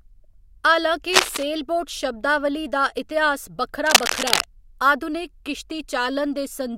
हालांके सेलबोट शब्दावली दा इतिहास बक्खरा बक्खरा ऐ, आधुनिक किश्तीचालन दे